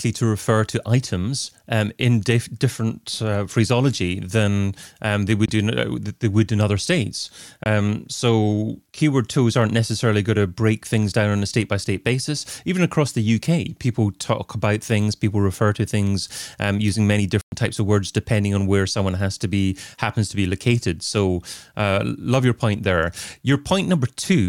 to refer to items um, in dif- different uh, phraseology than um, they would do in, uh, they would in other states. Um, so keyword tools aren't necessarily going to break things down on a state by state basis even across the UK way. People talk about things, people refer to things um, using many different types of words depending on where someone has to be happens to be located. So, uh, love your point there. Your point number two